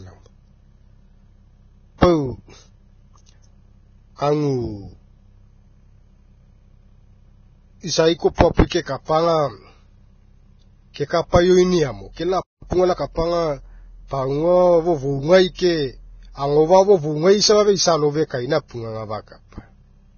laoma. Pau kagu isai kopoga apui kekapa aga. Kekapa laoinano ke lau apu alakaga pagua fofougai ke agofa'a fofou safa feisa alofekaina aga apugai fakapa